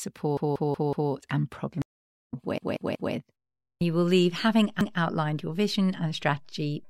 support, and problem with. You will leave having outlined your vision and strategy